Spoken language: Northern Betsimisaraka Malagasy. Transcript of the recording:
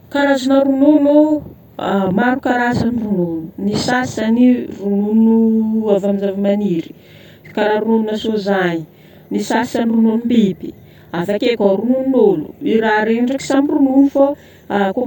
Karazana ronono. Maro karazan'ny ronono. Ny sasany ronono avy amin'ny zavamaniry, karaha rononona soja igny. Ny sasany rononom-biby. Avake koa rononon'olo, ireo raha ireo ndraiky samy ronono fô